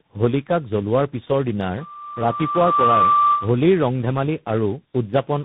হোলিকাক জ্বলোৱাৰ পিছৰ দিনাৰ ৰাতিপুৱাৰ পৰাই হোলীৰ ৰং-ধেমালি আৰু উদযাপন